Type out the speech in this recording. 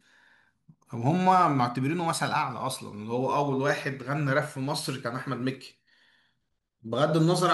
وهم معتبرينه مثل أعلى أصلا اللي هو أول واحد غنى راب في مصر كان أحمد مكي بغض النظر